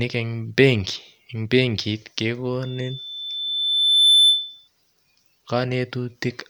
en benki eng benkit kekonin konetutik